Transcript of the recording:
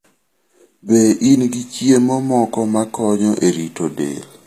Be in gi chiemo moko makonyo e rito del?